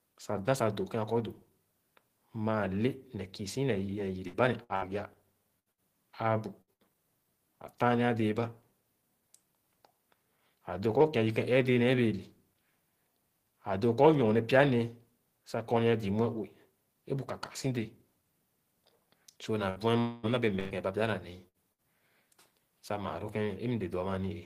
sah dá sah dõõ kẽ akɔdoo, maale ne kiisi, ne yereba ne ãgee aa bu, tããnea dee-ba ã dõõ kɔr kia yii kẽ ẽẽdẽẽ nee bẽẽ le, a dõõ kɔr õ nyorne pya nẽẽ sah kɔnea zii mue-ue é bu kaka si dẽẽ. So na bueh ama mda bẽẽ mea ke ba pya na nẽẽ ã sah mãã lo kẽ é mle dõõ ãmã ã ni-èè